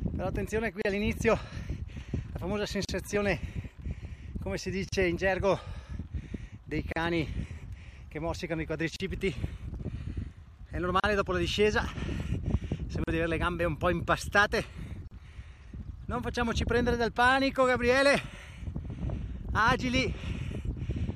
però attenzione qui all'inizio la famosa sensazione come si dice in gergo dei cani che morsicano i quadricipiti è normale dopo la discesa sembra di avere le gambe un po' impastate non facciamoci prendere dal panico Gabriele agili